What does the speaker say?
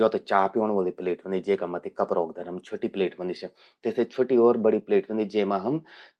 यो त चा प्योण वलि प्लेट वंदि, जेका मथि कप रौखदन हम, छ्वोटि प्लेट व्हंदि स्या। । तेसे छ्वोटि और बड़ि प्लेट भी व्हंदिन, जेमा हम